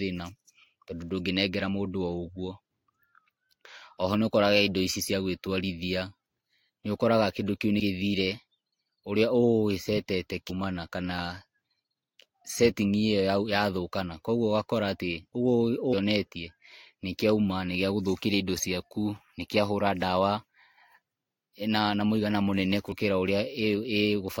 thĩna tondũ ndũgĩnengera mũndũ o uguo, oho nĩ ũkoraga indo ici cia gwĩtwarithia nĩ ũkoraga kĩndũ kĩu nĩgĩthire ũrĩa ũgũgĩcetete kĩaũmana kana setting ĩyo yathũkana kũguo ũgakora atĩ ũguo ũgũkĩonetie, nĩkĩuma na nĩgĩa gũthũkĩria indo ciaku, nĩkĩahũra ndawa na mũigana mũnene gũkĩra ũrĩa ĩgũbatiĩ,